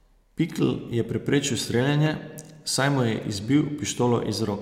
Pikl je preprečil streljanje, saj mu je izbil pištolo iz rok.